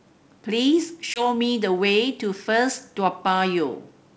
please show me the way to First Toa Payoh